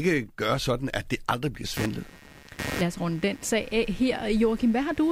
ikke gøre sådan, at det aldrig bliver svindlet. Lad os runde den sag af her. Joachim, hvad har du